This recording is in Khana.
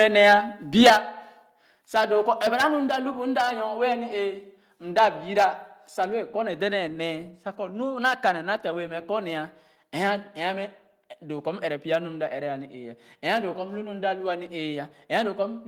ne ah bia sa doo kɔ ɛrɛba nu m da lu bu m da nyor-ue éé m da yira sa lu a kɔ ne dèdèn nee sa kɔ nu na ka ne te wɛɛ mɛ kɔ nee ah eah eah mɛ doo kɔ m ɛrɛ pya nu m da ɛrɛ a ni-ee é doo kɔ m lu nu m da lua a ni-ee é doo kɔ m da